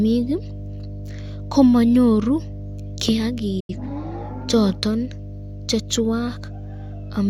komanyoru kiakik choton chechwak